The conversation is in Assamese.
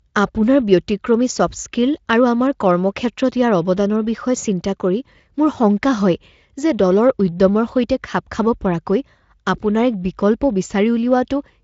আপোনাৰ ব্যতিক্ৰমী ছফ্ট স্কিল আৰু আমাৰ কৰ্মক্ষেত্ৰত ইয়াৰ অৱদানৰ বিষয়ে চিন্তা কৰি মোৰ শংকা হয় যে দলৰ উদ্যমৰ সৈতে খাপ খাব পৰাকৈ আপোনাৰ এক বিকল্প বিচাৰি উলিওৱাটো